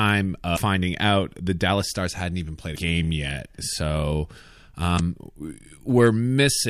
time of finding out, the Dallas Stars hadn't even played game yet. So um, we're missing